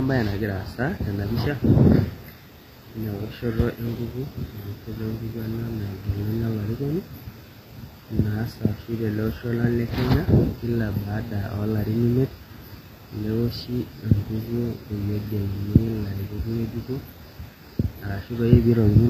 embaye nagira aasa tena pisha naa eoshoto enkukuo nageluni olarikoni naasa oshi tele osho lang' le Kenya kila baada oolarin imiet newoshi enkukuo negeluni ilarikok ng'ejuko arashunitokini